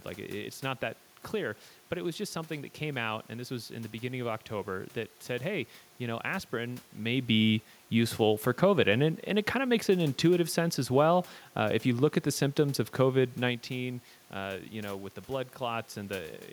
Like it's not that clear, but it was just something that came out, and this was in the beginning of October, that said, hey, you know, aspirin may be useful for COVID. And it, and it kind of makes an intuitive sense as well. Uh, if you look at the symptoms of COVID 19, uh, you know, with the blood clots and the,